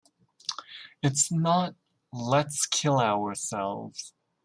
It's not 'Let's kill ourselves';